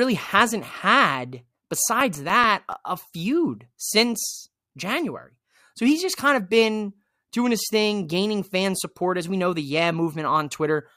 really hasn't had, besides that, a feud since January. So he's just kind of been doing his thing, gaining fan support. As we know, the Yeah movement on Twitter,